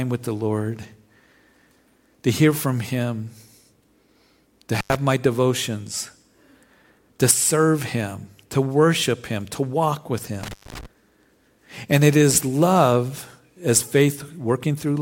with the Lord, to hear from Him, to my devotions, to serve Him, to worship Him, to walk with Him. And it is love as faith working through